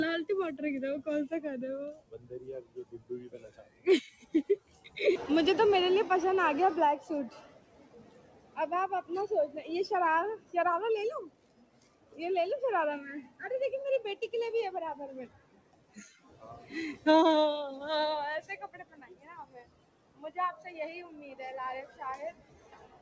लाल टमाटर की वो कौन सा खा रहे हो बंदरिया जो गुड्डू भी बना चाहते मुझे तो मेरे लिए पसंद आ गया ब्लैक सूट अब आप अपना सोचना ये शरारा शरारा ले लो ये ले लो शरारा मैं अरे लेकिन मेरी बेटी के लिए भी है बराबर में हाँ। ऐसे कपड़े पहनाइए ना हमें मुझे आपसे यही उम्मीद है लारिफ शाहिद